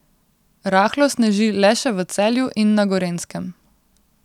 Rahlo sneži le še v Celju in na Gorenjskem.